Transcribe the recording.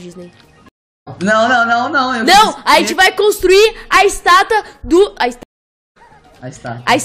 Disney. Não, não, não, não, não. não, a gente vai construir a estátua do. A estátua. A estátua. A